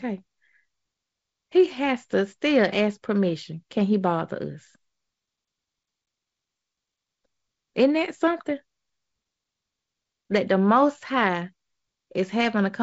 Okay, he has to still ask permission. Can he bother us? Isn't that something? That the Most High is having a